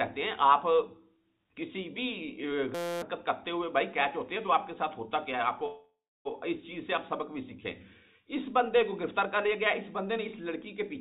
रहते हैं आप किसी भी गलत हरकत करते हुए भाई कैच होते हैं तो आपके साथ होता क्या है आपको इस चीज़ से आप सबक भी सीखें इस बंदे को गिरफ्तार कर लिया गया इस बंदे ने इस लड़की के